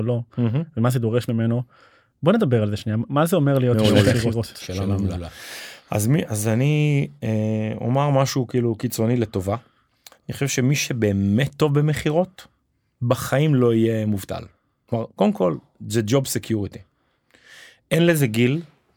לא mm-hmm. ומה זה דורש ממנו. בוא נדבר על זה שנייה מה זה אומר להיות מעולה. איש מכירות. שאלה מעולה. אז מי אז אני אה, אומר משהו כאילו קיצוני לטובה אני חושב שמי שבאמת טוב במכירות בחיים לא יהיה מובטל. כלומר, קודם כל זה ג'וב סקיוריטי. אין לזה גיל